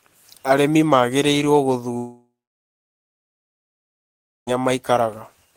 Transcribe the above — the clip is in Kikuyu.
Arĩmi magĩrĩirũo gũthuura kũrĩa maikaraga.